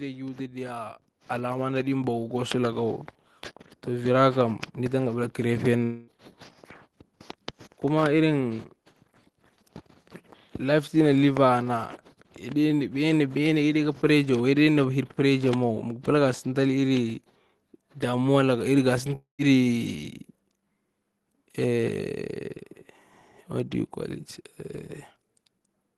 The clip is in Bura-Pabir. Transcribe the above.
diya ki wuta alama ndaɗi ba u'u ‘ko su laka wa, hira kam ya ɗita nga ndaɗi ba u'u virari kam ya ɗita nga sirakura kuma iri lefe ti na live. Ana ya ɗina hir pressure wa, yadi na hir pressure, ma ga sintala irin damu wa laka a'a what do you call it, a'a